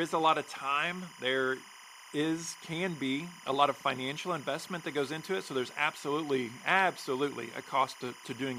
is a lot of time, there is, can be a lot of financial investment that goes into it. So there's absolutely, absolutely a cost to, to doing